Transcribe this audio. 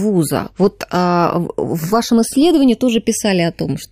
вуза. Вот а, в вашем исследовании тоже писали о том, что